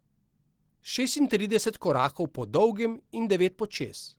Šestintrideset korakov po dolgem in devet počez.